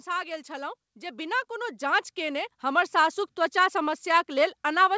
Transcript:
तमसा गेल छलहुँ जे बिना कोनो जाँच कएने हमर सासुक त्वचा समस्याक लेल अनावश्यक